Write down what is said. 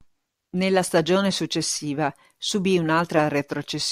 Nella stagione successiva subì un'altra retrocessione,